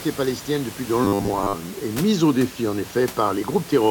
palestinienne, depuis de longs mois, est mise au défi, en effet, par les groupes terroristes